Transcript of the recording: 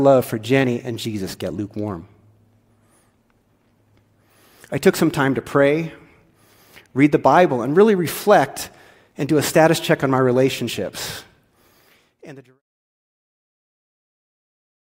love for Jenny and Jesus get lukewarm? I took some time to pray, read the Bible, and really reflect and do a status check on my relationships and the direction that, in which they were heading.